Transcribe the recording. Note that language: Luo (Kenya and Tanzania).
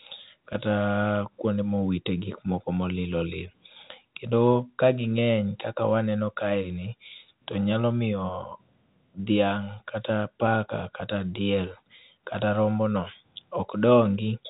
kata kuonde mowite gik moko molil olil. Kendo ka gingeny kaka awaneno kae ni to nyalo miyo dhiang' kata paka kata diel kata rombo no ok dongo